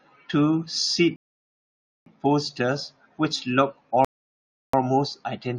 two "Seed" posters, which look almost identical.